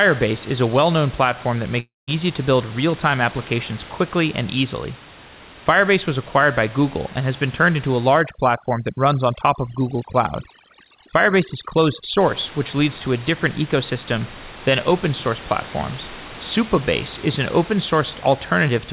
Firebase is a well known platform that makes easy to build real time applications quickly and easily. Firebase was acquired by Google and has been turned into a large platform that runs on top of Google Cloud. Firebase is closed source, which leads to a different ecosystem than open source platforms. Supabase is an open source alternative to